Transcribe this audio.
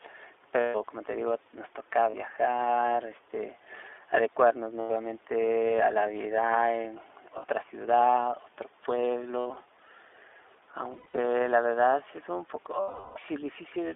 Pero como te digo, nos toca viajar, este, adecuarnos nuevamente a la vida en otra ciudad, otro pueblo. Aunque la verdad sí es un poco difícil, difícil,